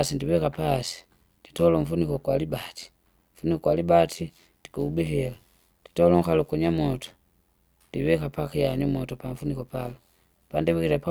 pasi ndivika pasi, nditole umfuniko ukwalibati, mfuniko kwalibati, ndikubihile, nditonoukale ukunya moto ndivika pakyanya umoto pamfuniko pala, pandivikile